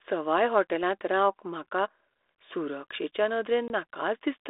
सवाय हॉटॅलांत रावंक म्हाका सुरक्षेचे नदरेन नाकाच दिसता.